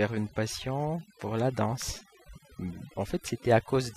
une passion pour la danse. Mm, En fait, c'était à cause